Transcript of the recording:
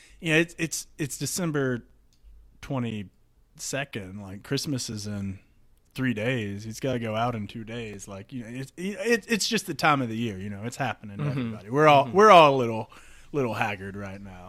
yeah, it's it's it's December twenty second. Like Christmas is in three days. He's got to go out in two days. Like you know, it's it, it's just the time of the year. You know, it's happening mm-hmm. everybody. We're all mm-hmm. we're all a little little haggard right now.